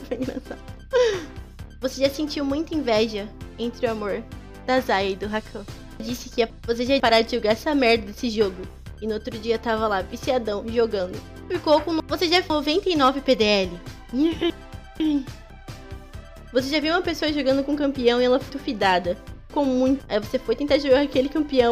é engraçado. Você já sentiu muita inveja entre o amor da Zaya e do Rakan. Você já disse que ia parar de jogar essa merda desse jogo. E no outro dia tava lá, viciadão, jogando. Você já ficou com 99 PDL. Você já viu uma pessoa jogando com um campeão e ela ficou muito fidada. Aí você foi tentar jogar aquele campeão